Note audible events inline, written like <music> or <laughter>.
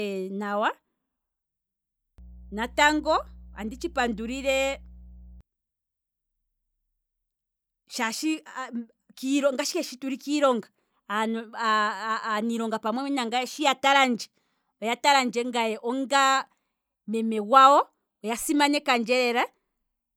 nawa, natango andi tshi pandulile, shaashi, ngashi ike shi tuli kiilonga <hesitation> aanilonga pamwe nangaye oya talndje onga meme gwawo, oya simanekandje lela,